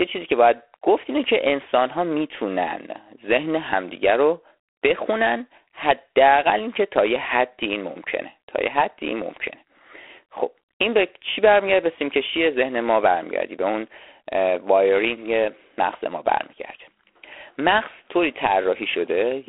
یه چیزی که باید گفت اینه که انسان ها میتونن ذهن همدیگر رو بخونن حداقل اینکه تا یه حدی این ممکنه تا یه حدی این ممکنه خب این به چی برمیگرده به سیمکشی ذهن ما برمیگردی به اون وایرینگ مغز ما برمیگرده مغز طوری طراحی شده